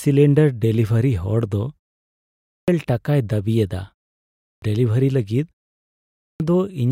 cylinder delivery ᱦᱚᱲᱫᱚ ᱕᱐ ᱴᱟᱠᱟᱭ ᱫᱟᱹᱵᱤ ᱮᱫᱟ ᱰᱮᱞᱤᱵᱷᱟᱨᱤ ᱞᱟᱹᱜᱤᱫ ᱱᱚᱶᱟᱫᱚ